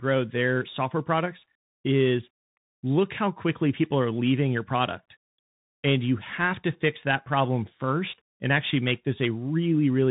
grow their software products is look how quickly people are leaving your product. And you have to fix that problem first and actually make this a really, really